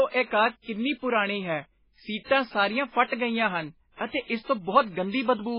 ਇਹ ਕਾਰ ਕਿੰਨੀ ਪੁਰਾਣੀ ਹੈ। ਸੀਟਾਂ ਸਾਰੀਆਂ ਫਟ ਗਈਆਂ ਹਨ ਅਤੇ ਇਸ ਤੋਂ ਬਹੁਤ ਗੰਦੀ ਬਦਬੂ